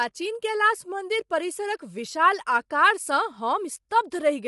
प्राचीन कैलास मन्दिर परिसरक विशाल आकारसँ हम स्तब्ध रहि